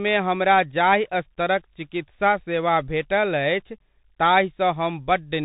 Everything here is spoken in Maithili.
हमरा जाहि स्तर क चिकित्सा सेवा भेटल अछि ताहिसँ हम बड्ड